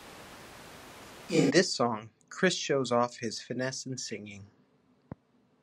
In this song Chris shows off his finesse in singing.